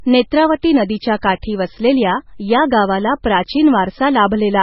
नेत्रावती नदीच्या काठी वसलेल्या या गावाला प्राचीन वारसा लाभलेला